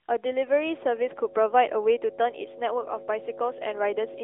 a delivery service could provide a way to turn its network of bicycles and riders